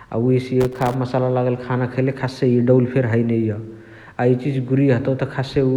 अ उहेसे इअ खा मसाला लागल खाना खैले खास्सै डौल फेरी हैने इअ । अ इचिहिची गुरिहा हतउ त खास्से उ